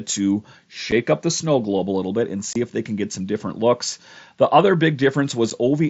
to shake up the snow globe a little bit and see if they can get some different looks. The other big difference was Ovi